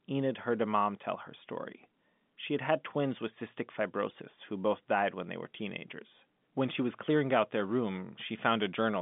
Enid heard a mom tell her story. She had had twins with cystic fibrosis who both died when they were teenagers. When she was clearing out their room, she found a journal